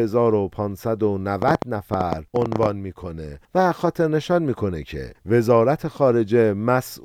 2590 نفر عنوان میکنه و خاطر نشان میکنه که وزارت خارجه مسئول